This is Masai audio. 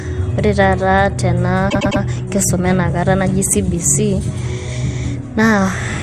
Ore taata tenaa enkisuma e nakata najii CBC naa